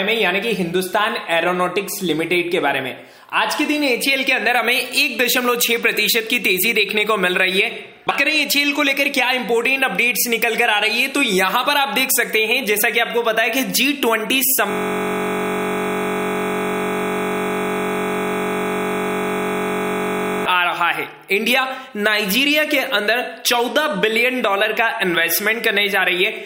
में यानी कि हिंदुस्तान एरोनॉटिक्स लिमिटेड के बारे में आज के दिन एच के अंदर हमें एक दशमलव छह प्रतिशत की तेजी देखने को मिल रही है बकरे झील को लेकर क्या इंपोर्टेंट अपडेट्स निकल कर आ रही है तो यहां पर आप देख सकते हैं जैसा कि आपको पता है कि जी ट्वेंटी समिट आ रहा है इंडिया नाइजीरिया के अंदर 14 बिलियन डॉलर का इन्वेस्टमेंट करने जा रही है